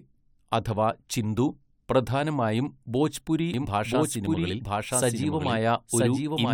അഥവാ ചിന്തു പ്രധാനമായും ഭോജ്പുരി ഭാഷാ സിനിമകളിൽ സജീവമായ ഒരു